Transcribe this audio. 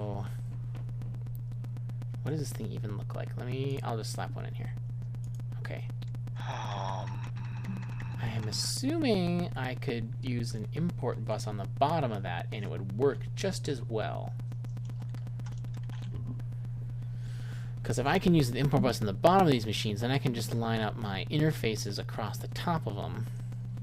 what does this thing even look like? Let me, I'll just slap one in here. Okay. Um, I am assuming I could use an import bus on the bottom of that and it would work just as well. Because if I can use the import bus on the bottom of these machines, then I can just line up my interfaces across the top of them.